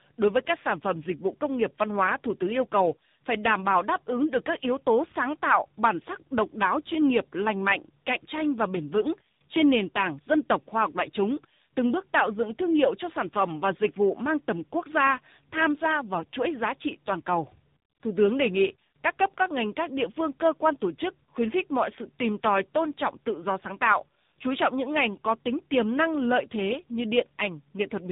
Đối với các sản phẩm dịch vụ công nghiệp văn hóa, Thủ tướng yêu cầu phải đảm bảo đáp ứng được các yếu tố sáng tạo, bản sắc độc đáo, chuyên nghiệp, lành mạnh, cạnh tranh và bền vững trên nền tảng dân tộc khoa học đại chúng, từng bước tạo dựng thương hiệu cho sản phẩm và dịch vụ mang tầm quốc gia, tham gia vào chuỗi giá trị toàn cầu. Thủ tướng đề nghị các cấp các ngành các địa phương cơ quan tổ chức khuyến khích mọi sự tìm tòi tôn trọng tự do sáng tạo, chú trọng những ngành có tính tiềm năng lợi thế như điện ảnh, nghệ thuật biểu